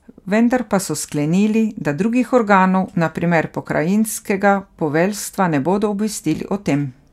Vendar pa so sklenili, da drugih organov, na primer pokrajinskega poveljstva ne bodo obvestili o tem.